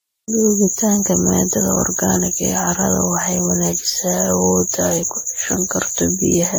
Joogitaanka maadada organic ee carrada waxay wanaajisaa awoodda ay ku ceshan karto biyaha.